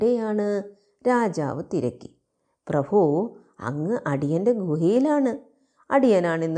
എവിടെയാണ് രാജാവ് തിരക്കി പ്രഭു അങ്ങ് അടിയൻ്റെ ഗുഹയിലാണ് അടിയനാണ് ഇന്ന്